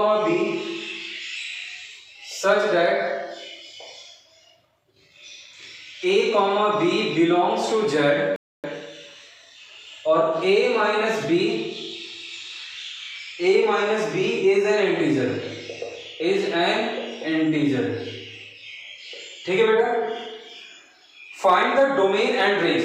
comma B such that A comma B belongs to Z और a minus B A minus B is an integer is an integer ठीक है बेटा find the domain and range